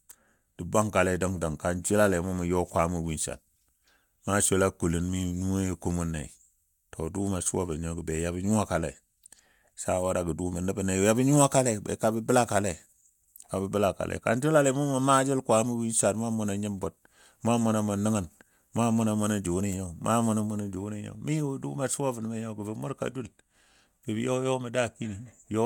də bwangkale dəng dəng kan jəlale mou mʊ yɔ kwamo win swar na sɔlaa kuləni nuwoni kuumɔnle. Dʊʊmo suwa bən nyo gə be yɔbo nyuwakalei, shawaragɔ dʊʊmo nə bənle be kabo bəlakale kabɔ bəlakale. Kan jəla mou mʊn maajəl kamo win swar mo muno nyimbʊr, muno muʊ nəngən, mɔ muno munə jʊni nyo, mɔ muno munə jʊni nyo. Mi wo dʊʊmɔ suwa bənbɔ nyo. Gə bə murka dul bə yɔ yɔm dakini,